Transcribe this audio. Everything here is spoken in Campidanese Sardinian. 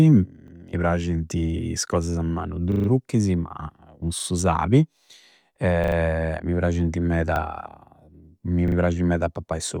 mi prascinti is cosasa non drucchisi ma cun su sabi, mi prascinti meda. Mi prascidi meda pappai su